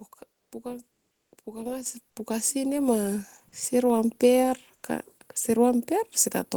pukasi nema se romper se ta